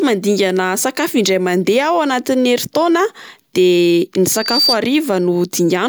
mandingana sakafo indray mandeha aho ao anatin'ny herin-taona de ny sakafo hariva no dinganiko